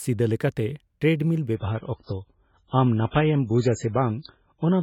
ᱞᱮᱠᱟᱛᱮ ᱴᱮᱨᱮᱰᱢᱤᱞ ᱵᱮᱣᱦᱟᱨ ᱚᱠᱛᱚ ᱟᱢ ᱱᱟᱯᱟᱭ ᱮᱢ ᱵᱩᱡᱷᱼᱟ ᱥᱮ ᱵᱟᱝ ᱚᱱᱟ